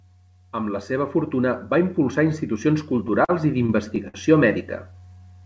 Amb la seva fortuna va impulsar institucions culturals i d'investigació mèdica.